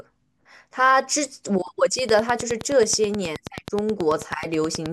他之我我记得他就是这些年在中国才流行